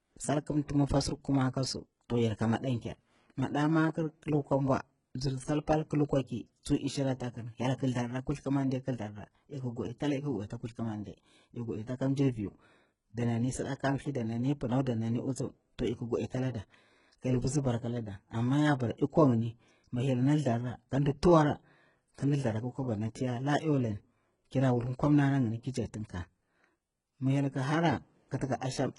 Sal ki mti mafa surkumar ka su, toh yarga madanchar, maɗa maƙir ki lukwa bwa, mzir sal pal ki lukwa ƙi, tsu i shira a ta kir. Toh hyel ƙi tharra, kuthi ƙimanɗe ki tharra, ik gwaditi ka hyel ik gwaditi ala kuthli ki mande, ik gwaditi ala mjir viu, dama ni sadaka mthli, dana ni pinau, da na ni. ntsum, toh ik gwaditiala da, ka hyel vitsi barka alaɗa, amma ya bara akwa ngini ma hyel ana tharra kaɗi tuwarra kaɗi thorra ka ƙwaba nati yalaa yola ni, kira wul nkwarmana ki jakti koh, mi hyel ki hara kitka asham